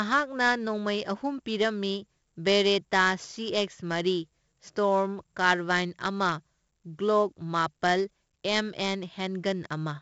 ꯃꯍꯥꯛꯅ ꯅꯣꯡꯃꯩ ꯑꯍꯨꯝ ꯄꯤꯔꯝꯃꯤ, ꯕꯦꯔꯦꯇꯥ ꯁꯤꯑꯦꯛꯁ ꯃꯔꯤ, ꯁ꯭ꯇꯣꯔꯝ ꯀꯥꯔꯕꯥꯏꯟ ꯑꯃ, ꯒ꯭ꯂꯣꯛ ꯃꯥꯄꯜ, ꯑꯦꯝ ꯑꯦꯝ ꯍꯦꯟꯒꯟ ꯑꯃ꯫